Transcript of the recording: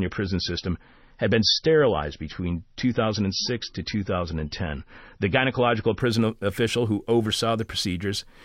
prison system had been sterilized between 2006 to 2010. The gynecological prison official who oversaw the procedures